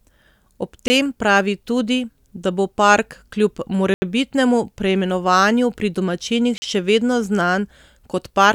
Ob tem pravi tudi, da bo park kljub morebitnemu preimenovanju pri domačinih še vedno znan kot